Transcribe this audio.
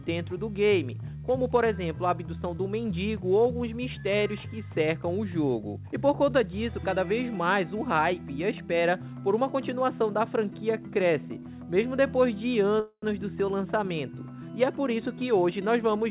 dentro do game, como por exemplo a abdução do mendigo ou alguns mistérios que cercam o jogo. E por conta disso, cada vez mais o hype e a espera por uma continuação da franquia cresce, mesmo depois de anos do seu lançamento. E é por isso que hoje nós vamos